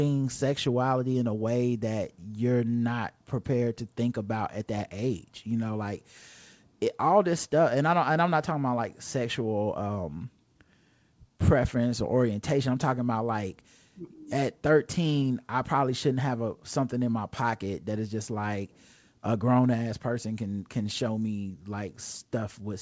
sexuality in a way that you're not prepared to think about at that age. You know, like it, all this stuff, and I don't, and I'm not talking about like sexual um, preference or orientation. I'm talking about like at 13, I probably shouldn't have a something in my pocket that is just like a grown ass person can can show me like stuff with